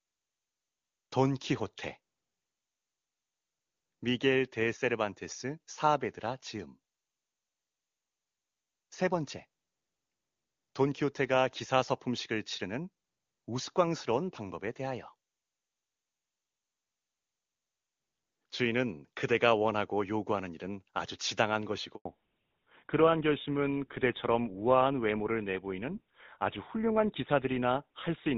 돈키호테 미겔 데 세르반테스 사베드라 지음 세 번째 돈키호테가 기사 서품식을 치르는 우스꽝스러운 방법에 대하여 주인은 그대가 원하고 요구하는 일은 아주 지당한 것이고 그러한 결심은 그대처럼 우아한 외모를 내보이는 아주 훌륭한 기사들이나 할 수